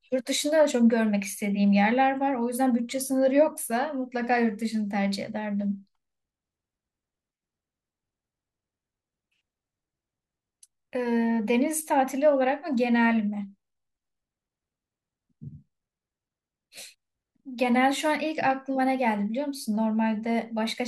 yurt dışında da çok görmek istediğim yerler var. O yüzden bütçe sınırı yoksa mutlaka yurt dışını tercih ederdim. Ee, deniz tatili olarak mı genel mi? Genel şu an ilk aklıma ne geldi biliyor musun? Normalde başka